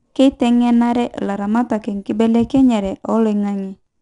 Keitengenare ilaramatak enkibelekenyere oloingange